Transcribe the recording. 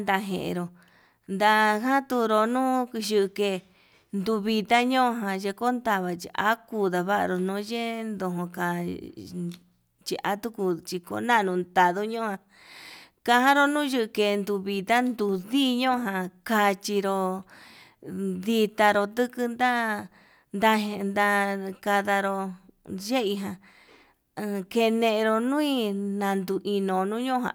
ndajeró ndajaturu nuu yuke'e nduvita ñojan yeko'o nadava akuu ndavaru non yee ndojokai, chitiku yandutadu kuyu ño'o jan kajanru nuyundetun vinda ndudiño jan kachinro ditanru ndukun ta'a ndajen nda kandanró yeijan, kenero nui nanduinuu nuñoján